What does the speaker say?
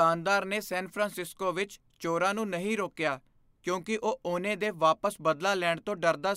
ਦੁਕਾਨਦਾਰ ਨੇ San Francisco ਵਿੱਚ ਚੋਰਾਂ ਨੂੰ ਨਹੀਂ ਰੋਕਿਆ ਕਿਉਂਕਿ ਉਹ ਉਹਨੇ ਦੇ ਵਾਪਸ ਬਦਲਾ ਲੈਣ ਤੋਂ ਡਰਦਾ